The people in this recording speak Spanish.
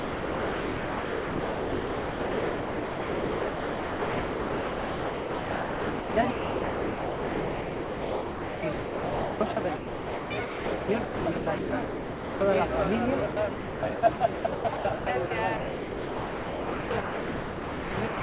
no se Que el Señor te bendiga a ti, a toda la familia.